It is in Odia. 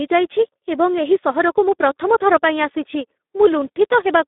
ଯାଇଛି ଏବଂ ଏହି ସହରକୁ ମୁଁ ପ୍ରଥମ ଥର ପାଇଁ ଆସିଛି। ମୁଁ ଲୁଣ୍ଠିତ ହେବାକୁ